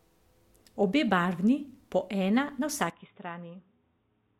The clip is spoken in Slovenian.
Obe barvni, po ena na vsaki strani.